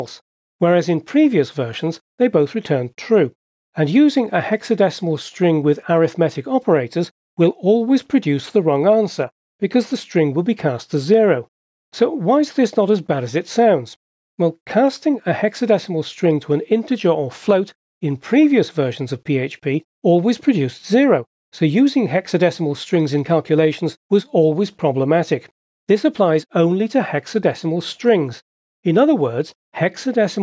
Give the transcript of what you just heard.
whereas in previous versions they both returned true, and using a hexadecimal string with arithmetic operators will always produce the wrong answer, because the string will be cast to zero. So why is this not as bad as it sounds? Well, casting a hexadecimal string to an integer or float in previous versions of PHP always produced zero, so using hexadecimal strings in calculations was always problematic. This applies only to hexadecimal strings. In other words, hexadecimal